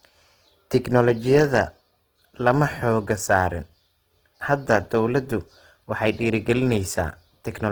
Tignoolajiyada lama xooga saarin. Hadda dawladdu waxay dhiirigelinaysaa